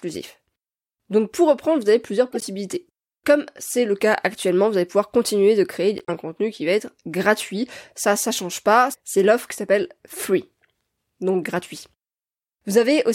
exclusif. Donc pour reprendre, vous avez plusieurs possibilités. Comme c'est le cas actuellement, vous allez pouvoir continuer de créer un contenu qui va être gratuit. Ça, ça change pas. C'est l'offre qui s'appelle free. Donc gratuit. Vous avez